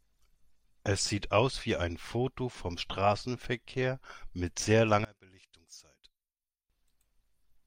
Es sieht aus wie ein Foto vom Straßenverkehr mit sehr langer Belichtungszeit.